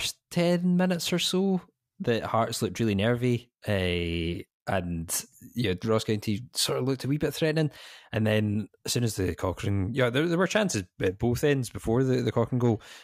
first 10 minutes or so that Hearts looked really nervy. Uh, and yeah, Ross County sort of looked a wee bit threatening. And then as soon as the Cochrane, yeah, there, there were chances at both ends before the, the Cochrane goal,